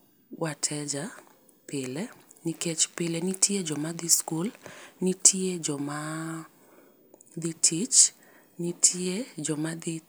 wateja pile nikech pile nitie jo ma dhi skul, nitie jo ma dhi tich, nitie jo ma dhi